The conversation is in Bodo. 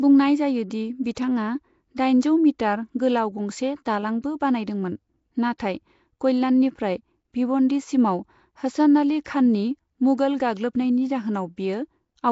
बुंनाय जायोदि बिथाङा दाइनजौ मिटार गोलाव गंसे दालांबो बानायदोंमोन, नाथाय कल्याणनिफ्राय भिवन्डीसिमाव हसन अली खाननि मुगल गाग्लोबनायनि जाहोनाव बियो